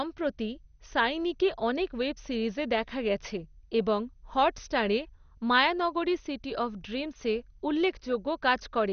সম্প্রতি, সাইনিকে অনেক ওয়েব সিরিজে দেখা গেছে, এবং হটস্টারে, 'মায়ানগরী সিটি অফ ড্রিমসে' উল্লেখযোগ্য কাজ করেন।